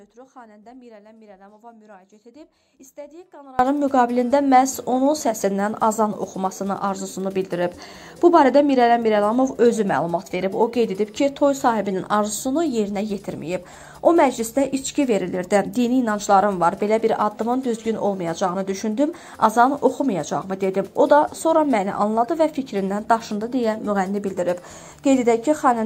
qanarların müqabilində məhz onun səsindən azan oxumasını arzusunu bildirib. Bu barədə Mirələm Mirələmov özü məlumat verib. O qeyd edib ki, toy sahibinin arzusunu yerinə yetirməyib. O məclisdə içki verilirdi. Dini inanclarım var. Belə bir addımın düzgün olmayacağını düşündüm. Azan oxumayacağımı dedim. O da sonra mən istədiklərini anladı və fikrindən daşındı deyə müğənni bildirib. Qeyd edək ki, xanəndə